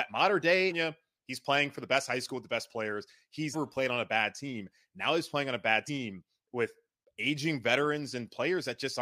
at Mater Dei California, He's playing for the best high school with the best players. He's played on a bad team. Now he's playing on a bad team with aging veterans and players that just